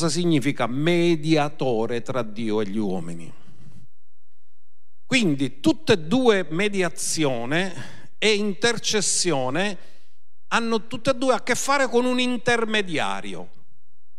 significa mediatore tra Dio e gli uomini. Quindi tutte e due mediazione e intercessione hanno tutte e due a che fare con un intermediario.